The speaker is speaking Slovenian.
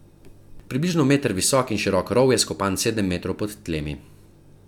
Približno meter visok in širok rov je skopan sedem metrov pod tlemi.